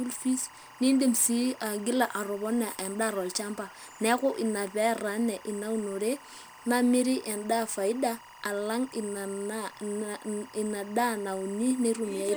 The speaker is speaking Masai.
fees niidim sii aigila atopona endaa, neeku ina pee eeta ninye ina unore namiri endaa faida alang' ina daa nauni neitumie